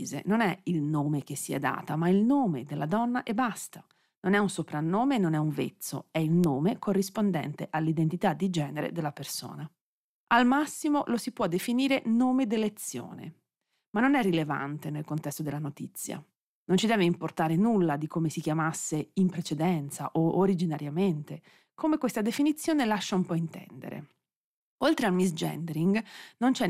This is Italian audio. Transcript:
Non è il nome che si è data, ma il nome della donna e basta. Non è un soprannome, non è un vezzo, è il nome corrispondente all'identità di genere della persona. Al massimo lo si può definire nome d'elezione, ma non è rilevante nel contesto della notizia. Non ci deve importare nulla di come si chiamasse in precedenza o originariamente, come questa definizione lascia un po' intendere. Oltre al misgendering, non c'è